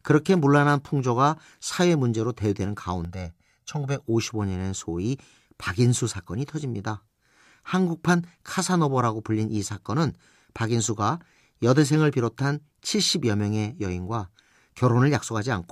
그렇게 문란한 풍조가 사회 문제로 대두되는 가운데 1 9 5 5년에 소위 박인수 사건이 터집니다. 한국판 카사노버라고 불린 이 사건은 박인수가 여대생을 비롯한 70여 명의 여인과 결혼을 약속하지 않고